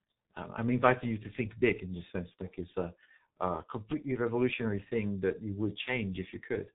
um, I'm inviting you to think big in this sense, like it's a, a completely revolutionary thing that you would change if you could.